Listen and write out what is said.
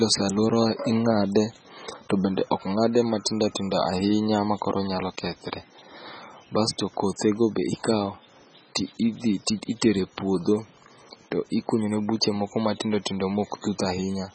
iloso e aluora wa ing'ade, to bende ok ng'ade matindo tindo ahinya makoro onyalo kethre. Bas to kothego be ikawo to idhi itero e puodho. To ikunyone buche moko maok tut ahinya